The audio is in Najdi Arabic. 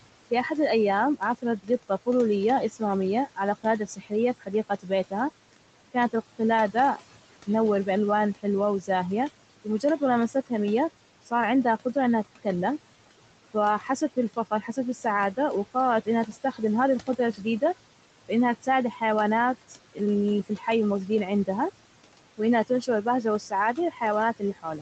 في أحد الأيام عثرت جطة فضولية إسمها مية على قلادة سحرية في حديقة بيتها، كانت القلادة منور بألوان حلوة وزاهية بمجرد ملامستها مية، صار عندها قدرة إنها تتكلم، ف حست بالفخر، حست بالسعادة وقالت إنها تستخدم هذه القدرة الجديدة، فإنها تساعد الحيوانات ال في الحي الموجودين عندها، وإنها تنشر البهجة والسعادة، للحيوانات اللي حولها.